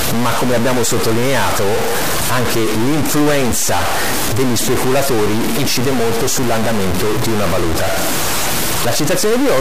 ma come abbiamo sottolineato, anche l'influenza degli speculatori incide molto sull'andamento di una valuta. La citazione di